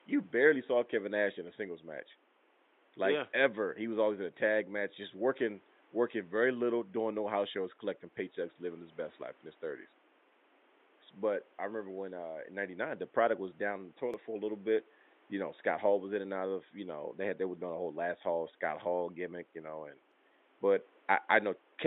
you barely saw Kevin Nash in a singles match. Like yeah. ever. He was always in a tag match, just working, working very little, doing no house shows, collecting paychecks, living his best life in his 30s. But I remember when uh in 99, the product was down the toilet for a little bit. You know, Scott Hall was in and out of, you know, they had they were doing a whole last hall Scott Hall gimmick, you know, and but I, I know